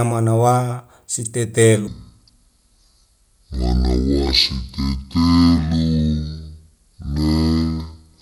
namana wa sitetelu manawa si tetelu ne